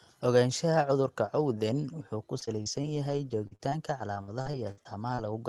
Ogaanshaha cudurka Cowden wuxuu ku salaysan yahay joogitaanka calaamadaha iyo astaamaha lagu